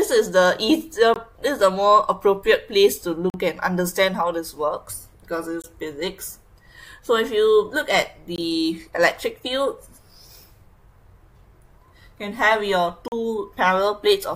this is the easier, uh, this is the more appropriate place to look and understand how this works because it's physics. So if you look at the electric field, you can have your two parallel plates of